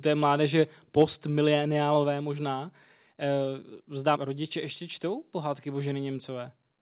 té mládeže postmileniálové možná. Uh, eh, zdá, rodiče ještě čtou pohádky Boženy Němcové?